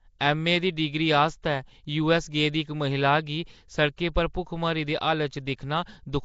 MA दी degree आस्तै यूऐस्स गेदी इक महिला गी सड़कें पर भुखमरी दी हालती च दिक्खना